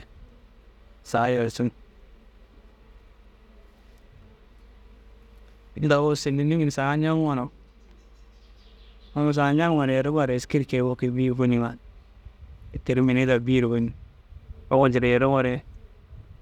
saga yerciŋg. Inda agu silenim ni saga ñaŋuŋoo na unnu saga ñaŋimar yerimar kei wekid bîyi goyiŋga ke teru mînida bîyi goyiŋg. Ôwel dir yeriŋoo re